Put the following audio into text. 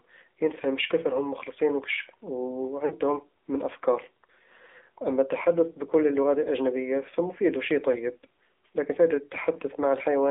بنفهم شكثر هم مخلصين وعندهم من أفكار أما التحدث بكل اللغات الأجنبية، فمفيد وشي طيب، لكن فايدة التحدث مع الحيوانات